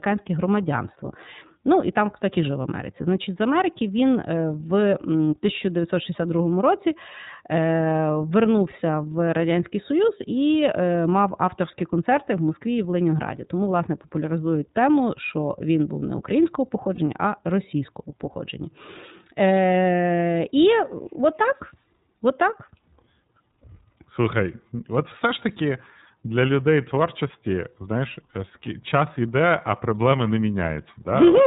американське громадянство. Ну і там так і жив в Америці. Значить, з Америки він е, в 1962 році е, вернувся в Радянський Союз і е, мав авторські концерти в Москві і в Ленінграді. Тому, власне, популяризують тему, що він був не українського походження, а російського походження. І отак. отак. Слухай, от все ж таки для людей творчості, знаєш, е, час йде, а проблеми не міняються. Да?